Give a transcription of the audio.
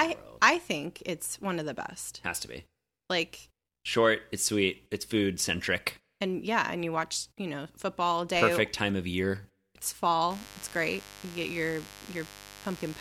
I I think it's one of the best. Has to be. Like short, it's sweet, it's food centric. And yeah, and you watch, you know, football all day. Perfect time of year. It's fall. It's great. You get your your pumpkin